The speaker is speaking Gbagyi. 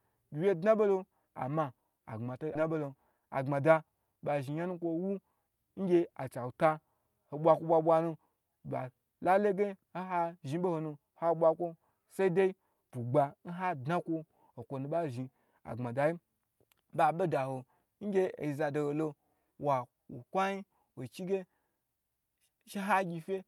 gyiwye dna bo lo ama agbma dna bo lon agbmada kwo zhin oyanu nkwo wu ngye achawta abwakwo bwa bwa nu ba sai hawuge hoyi ha zhi bo ha na ha bwa kwon sai dai bubga n ha dna kwo nkwo nu ba zhin agbada ba be da ho ngye oyi zado ho lo wokwa yi won ge she ha gyi fe